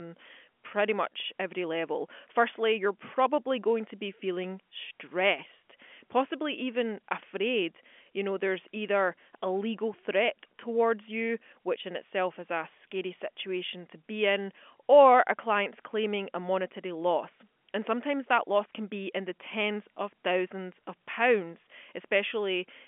pretty much every level. Firstly, you're probably going to be feeling stressed, possibly even afraid. You know, there's either a legal threat towards you, which in itself is a scary situation to be in, or a client's claiming a monetary loss. And sometimes that loss can be in the tens of thousands of pounds, especially